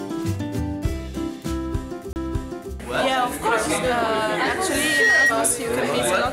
uh, actually in Erasmus you can meet a lot